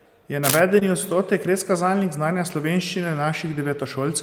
Je navedeni odstotek res kazalnik znanja slovenščine naših devetošolcev?